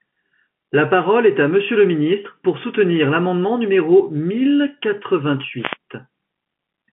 La parole est à Monsieur le ministre, pour soutenir l’amendement numéro mille quatre-vingt-huit.